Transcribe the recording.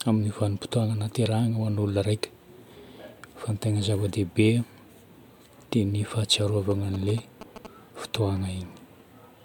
amin'ny vanim-potoana nahaterahagna ho an'ny ologna raiky, fa ny tegna zava-dehibe dia ny fahatsiarovagna ilay fotoagna igny.